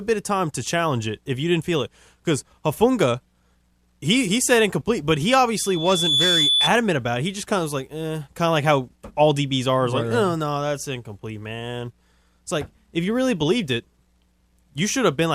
bit of time to challenge it if you didn't feel it because Hufanga he he said incomplete, but he obviously wasn't very adamant about it. He just kind of was like, eh, kind of like how all DBs are is like, oh no, that's incomplete, man. It's like if you really believed it, you should have been